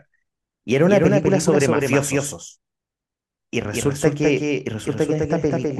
y era una película sobre mafiosos y resulta que, y resulta que en esta